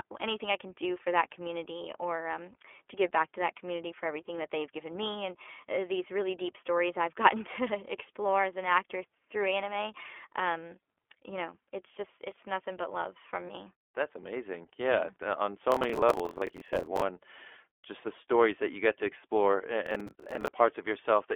anything i can do for that community or um, to give back to that community for everything that they've given me and uh, these really deep stories i've gotten to explore as an actor through anime um, you know it's just it's nothing but love from me that's amazing yeah, yeah. on so many levels like you said one just the stories that you get to explore and and the parts of yourself that